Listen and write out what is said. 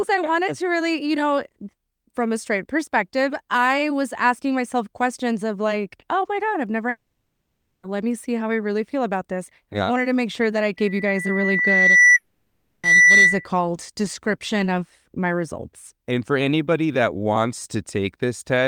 I wanted to really, you know, from a straight perspective, I was asking myself questions of like, "Oh my god, I've never Let me see how I really feel about this." Yeah. I wanted to make sure that I gave you guys a really good what is it called description of my results. And for anybody that wants to take this test,